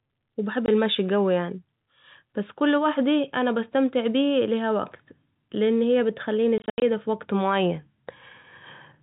، وبحب المشي قوي يعني بس كل وحده أنا بستمتع بيها ليها وقت، لان هي بتخليني سعيده في وقت معين